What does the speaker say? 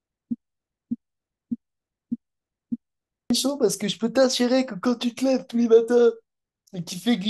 chaud parce que je peux t'assurer que quand tu te lèves tous les matins et qu'il fait